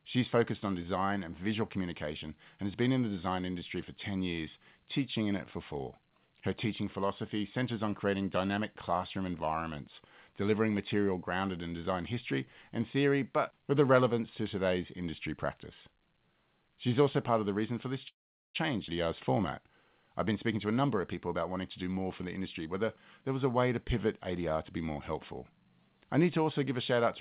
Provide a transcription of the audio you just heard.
She's focused on design and visual communication and has been in the design industry for 10 years, teaching in it for four. Her teaching philosophy centers on creating dynamic classroom environments, delivering material grounded in design history and theory, but with a relevance to today's industry practice. She's also part of the reason for this change ADR's format. I've been speaking to a number of people about wanting to do more for the industry, whether there was a way to pivot ADR to be more helpful. I need to also give a shout out to